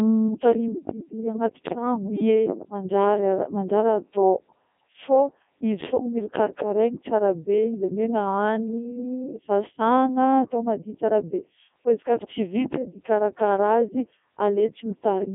Mitarimy biby agnaty tragno, ye manjary manjary atô fô izy fogna mila karakaregna tsara be izy, amena hanigny, sasagna atô madio tsara be fô izy koà tsy vita edy hikarakara azy aleo tsy mitarimy